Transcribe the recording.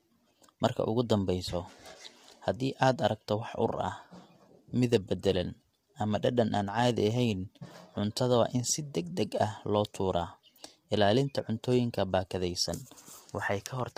marka oo gu danbeyso, hadii aad aragto wax ur ah, midab badalan ama dadan aan caadi eheen, cuntada waa in si dagdag ah loo tuura, ilaalinta cuntooyinka baakadeysan waxaay kahor